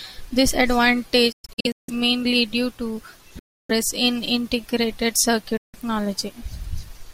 This advantage is mainly due to progress in integrated circuit technology.